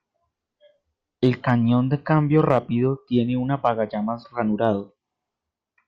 El cañón de cambio rápido tiene un apagallamas ranurado.